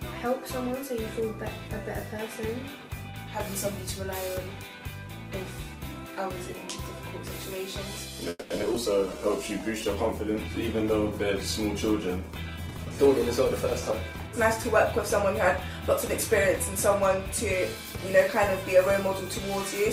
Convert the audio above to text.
help someone so you feel a better person. Having somebody to rely on if I was in difficult situations. And it also helps you boost your confidence even though they're small children. daunting as well the first time. It's nice to work with someone who had lots of experience and someone to, you know, kind of be a role model towards you